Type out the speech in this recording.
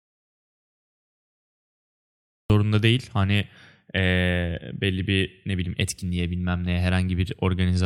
özellikle zorunda değil. Hani e, belli bir ne bileyim etkinliğe bilmem neye herhangi bir organizasyona